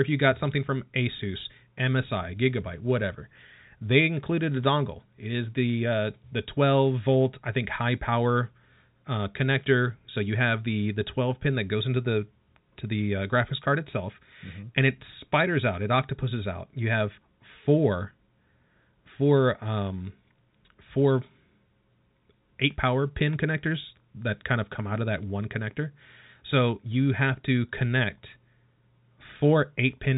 if you got something from Asus, MSI, Gigabyte, whatever, they included a dongle. It is the uh, the 12 volt, I think, high power uh, connector. So you have the the 12 pin that goes into the to the uh, graphics card itself, mm-hmm. and it spiders out, it octopuses out. You have four, four, um, four eight power pin connectors that kind of come out of that one connector. So you have to connect four eight pin